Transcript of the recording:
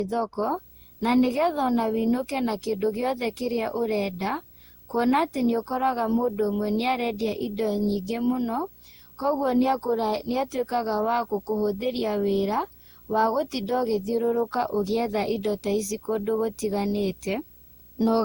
thoko, na nĩgetha ona wĩinũke na kindũ gĩothe kĩrĩa ũrenda, kuona atĩ nĩũkoraga mũndũ ũmwe nĩarendia indo nyingi mũno, koguo nĩatuĩkaga wa gũkũhũthĩria wĩra, wagũtinda ũgĩthiũrũrũka ũgĩetha indo ta ici kũndũ gũtiganĩte, na